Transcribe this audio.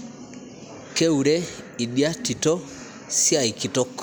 Keure idia tito siai kitok